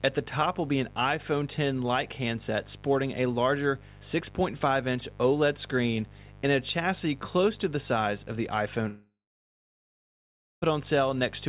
At the top will be an iPhone 10 like handset sporting a larger 6.5 inch OLED screen and a chassis close to the size of the iPhone on sale next to